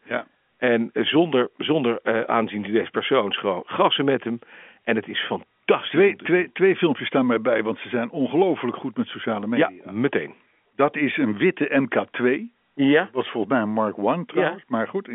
Ja. En zonder, zonder uh, aanzien des persoons gewoon gassen met hem. En het is fantastisch Twee, twee, twee filmpjes staan mij bij, want ze zijn ongelooflijk goed met sociale media. Ja, meteen. Dat is een witte MK2. Ja. Dat was volgens mij een Mark One trouwens. Maar goed, in